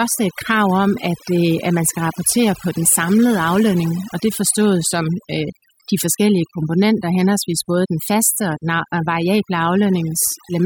første et krav om, at, øh, at man skal rapportere på den samlede aflønning, og det forstået som øh, de forskellige komponenter, henholdsvis både den faste og den variable aflønningselementerne